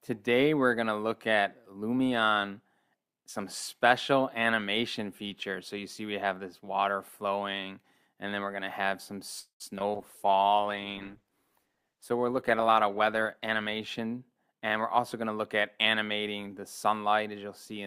Today, we're going to look at Lumion, some special animation features. So, you see, we have this water flowing, and then we're going to have some snow falling. So, we'll look at a lot of weather animation, and we're also going to look at animating the sunlight, as you'll see